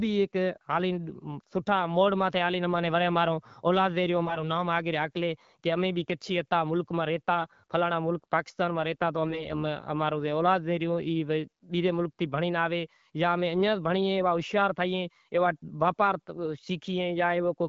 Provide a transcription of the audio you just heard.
بھی اوگے سے ایوے حساب تھی ای بھی امارو فصل تھائیشے بچت ای پنڑ بھی امیں لئی